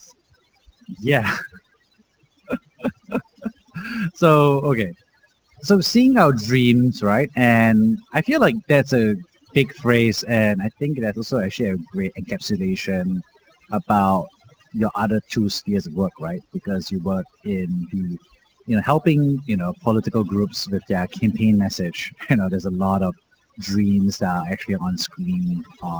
Yeah. so, okay. So, seeing our dreams, right? And I feel like that's a big phrase. And I think that's also actually a great encapsulation about your other two spheres of work, right? Because you work in the, you know, helping, you know, political groups with their campaign message. You know, there's a lot of dreams that are actually on screen